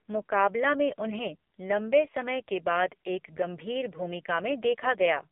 मुकाबला में उन्हें लंबे समय के बाद एक गंभीर भूमिका में देखा गया।